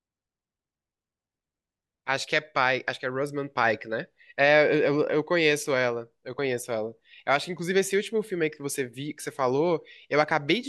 Acho que é Pike, acho que é Rosamund Pike, né? É, eu, eu eu conheço ela, eu conheço ela. Eu acho que, inclusive, esse último filme aí que você vi, que você falou, eu acabei de